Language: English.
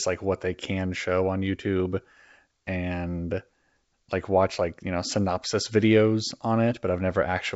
like what they can show on YouTube, and like watch like you know synopsis videos on it, but I've never actually